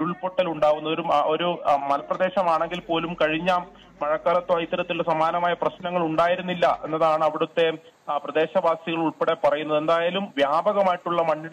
ഉരുൾപൊട്ടൽ ഉണ്ടാകുന്ന ഒരു ഒരു മലപ്രദേശമാണെങ്കിൽ പോലും കഴിഞ്ഞ മഴക്കാലത്തോ ഇത്തരത്തിലുള്ള സമാനമായ പ്രശ്നങ്ങൾ ഉണ്ടായിരുന്നില്ല എന്നതാണ് അവിടുത്തെ പ്രദേശവാസികൾ ഉൾപ്പെടെ പറയുന്നത് എന്തായാലും വ്യാപകമായിട്ടുള്ള